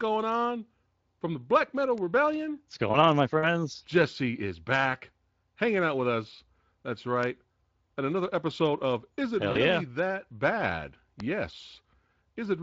going on? From the Black Metal Rebellion. What's going on, my friends? Jesse is back. Hanging out with us. That's right. And another episode of Is It Hell Really yeah. That Bad? Yes. Is it